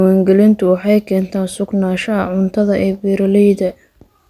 Diiwaangelintu waxay keentaa sugnaanshaha cuntada ee beeralayda.